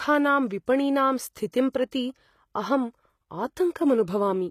विपणिनां स्थितिं प्रति अहं आतङ्कम् अनुभवामि।